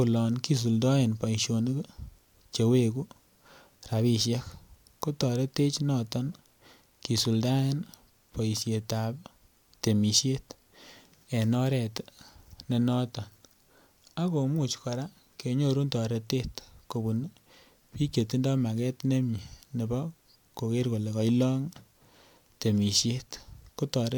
oloon kisuldaen boisionik Che wegu rabisiek kotoretech noton kisuldaen boisiet ab temisiet en oret ne noton ak kora kimuch kenyorun toretet kobun bik Che tindoi maget nemie nebo koger kole kailong temisiet ko